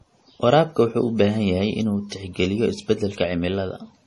Waraabka wuxuu u baahan yahay inuu tixgeliyo isbeddelka cimilada.